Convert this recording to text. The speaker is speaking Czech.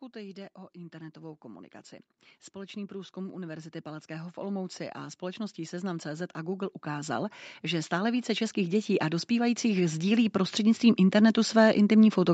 jde o internetovou komunikaci. Společný průzkum Univerzity Palackého v Olomouci a společností Seznam CZ a Google ukázal, že stále více českých dětí a dospívajících sdílí prostřednictvím internetu své intimní